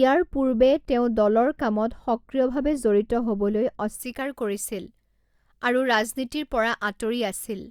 ইয়াৰ পূৰ্বে তেওঁ দলৰ কামত সক্ৰিয়ভাৱে জড়িত হ'বলৈ অস্বীকাৰ কৰিছিল আৰু ৰাজনীতিৰ পৰা আঁতৰি আছিল।